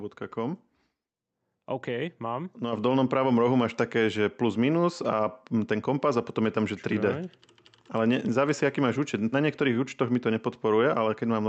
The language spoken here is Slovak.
OK, mám. No a v dolnom pravom rohu máš také, že plus minus a ten kompas a potom je tam, že 3D. Čuraj. Ale ne, závisí, aký máš účet. Na niektorých účtoch mi to nepodporuje, ale keď mám